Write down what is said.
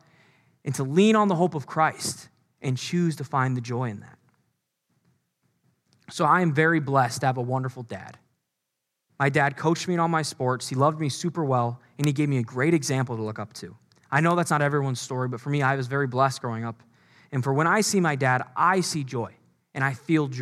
and to lean on the hope of Christ and choose to find the joy in that. So I am very blessed to have a wonderful dad. My dad coached me in all my sports. He loved me super well, and he gave me a great example to look up to. I know that's not everyone's story, but for me, I was very blessed growing up. And for when I see my dad, I see joy, and I feel